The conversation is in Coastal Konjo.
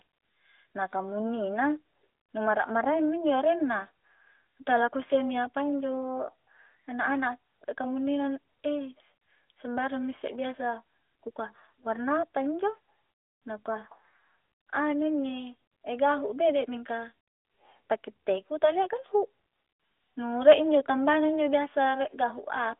na kamunnina nu mara'maraeng minjo arenna tala ku isse mi apai injo ana'-ana' a kamunnina sembarang mi isse biasa ku kua warna apanjo nakua anu inni e gahu' bede mingka pakkite ku talia gahu' nu rie injo tambana injo biasa rie gahu' apa